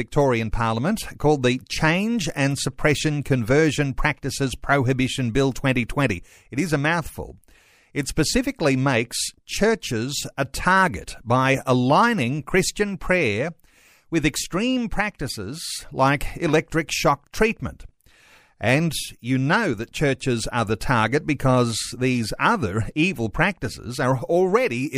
Victorian Parliament called the Change and Suppression Conversion Practices Prohibition Bill 2020. It is a mouthful. It specifically makes churches a target by aligning Christian prayer with extreme practices like electric shock treatment. And you know that churches are the target because these other evil practices are already